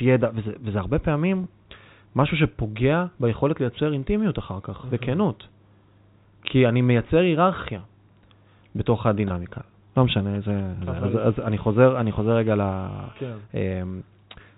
ידע, וזה, וזה הרבה פעמים משהו שפוגע ביכולת לייצר אינטימיות אחר כך, נכון. וכנות. כי אני מייצר היררכיה בתוך הדינמיקה. לא משנה, זה... אז, אז, אז אני חוזר, אני חוזר רגע ל... כן. אמ,